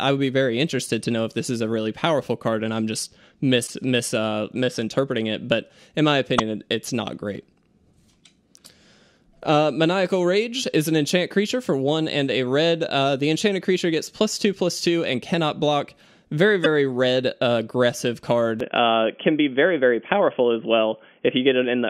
I, would be very interested to know if this is a really powerful card and I'm just mis, mis uh, misinterpreting it, but in my opinion, it, it's not great. Uh, Maniacal Rage is an enchant creature for one and a red. Uh, the enchanted creature gets plus two, plus two, and cannot block very very red uh, aggressive card uh, can be very very powerful as well if you get it in the